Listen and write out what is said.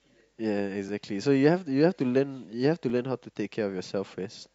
ya exactly so you have you have to learn you have to learn how to take care of yourself first